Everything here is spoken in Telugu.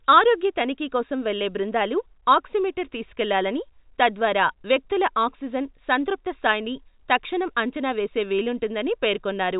ఆరోగ్య తనిఖీ కోసం వెళ్లే బృందాలు ఆక్సిమీటర్ తీసుకెళ్లాలని, తద్వారా వ్యక్తుల ఆక్సిజన్ సంతృప్త స్థాయిని తక్షణం అంచనా వేసే వీలుంటుందని పేర్కొన్నారు.